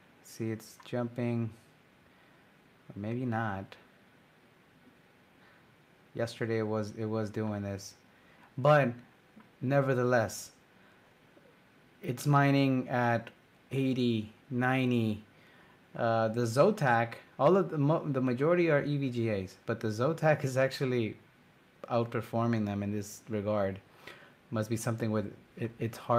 See, it's jumping. Maybe not. Yesterday it was it was doing this, but nevertheless, it's mining at 80, 90. Uh, the Zotac, all of the, the majority are EVGAs, but the Zotac is actually outperforming them in this regard. Must be something with it, its